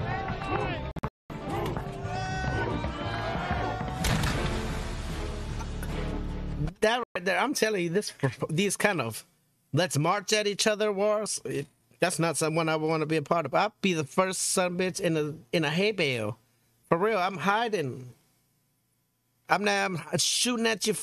that right there, I'm telling you, this these kind of let's march at each other wars. It, that's not someone I want to be a part of. I'll be the first son bitch in a in a hay bale, for real. I'm hiding. I'm now I'm shooting at you